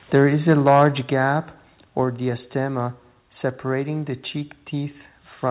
There is a large gap, or diastema, separating the cheek teeth from